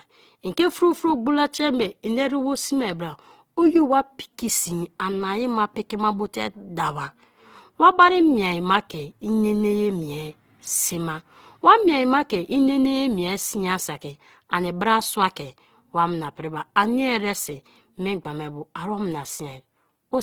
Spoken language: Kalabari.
ike fro fro gbola treme i erebo sme bra, oye wa piki sin ani ma piki ma bote dawa; wa bari miea ma ke i nene ya mie di ma; wa miea ma ke inene ya mie siia saki ani brasua ke wamna priba; ani eresi memgba me bu aro mua siarii